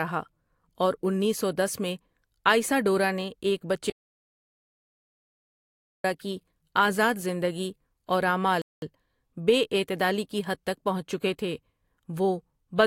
رہا اور انیس سو دس میں آئسا ڈورا نے ایک بچے ڈورا کی آزاد زندگی اور اعمال بے اعتدالی کی حد تک پہنچ چکے تھے، وہ